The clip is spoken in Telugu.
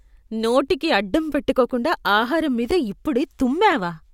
నోటికి అడ్డం పెట్టుకోకుండా ఆహారం మీద ఇప్పుడే తుమ్మావా?